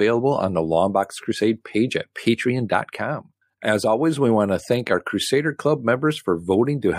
available on the Longbox Crusade page at patreon.com. As always, we want to thank our Crusader Club members for voting to